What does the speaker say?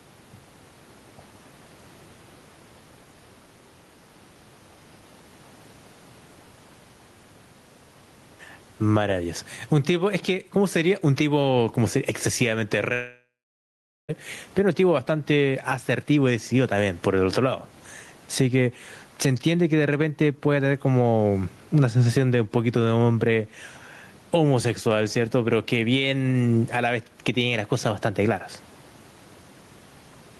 Maravilloso. Un tipo, es que, ¿cómo sería? Un tipo, como sería? Excesivamente Pero un tipo bastante asertivo y decidido también, por el otro lado. Así que se entiende que de repente puede tener como una sensación de un poquito de hombre homosexual, ¿cierto? Pero que bien, a la vez que tiene las cosas bastante claras.